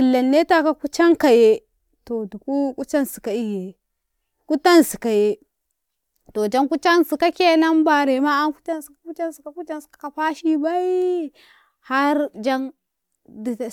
lanne tako ku cankye to duku ku cansika iye, ku tansikaye, to yanko cansika kenan barema ku cansika ku cansika ku cansika ka fashibai, har jan